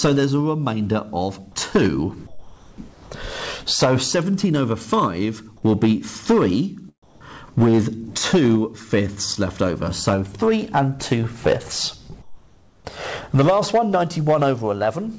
so there's a remainder of 2. So 17 over 5 will be 3 with 2 fifths left over. So 3 and 2 fifths. And the last one, 91 over 11.